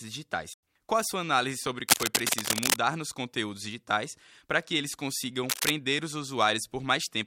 digitais, qual a sua análise sobre o que foi preciso mudar nos conteúdos digitais para que eles consigam prender os usuários por mais tempo